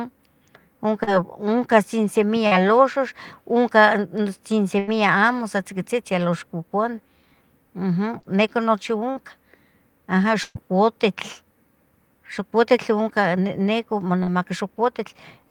oncah, oncah sin semilla aloxox, oncah sin semilla amo san tzocotziztin aloxox coconeh, uhm, nicu nochi oncah, aha, xocotitl, xocotitl oncah, nicu monamaca xocotitl,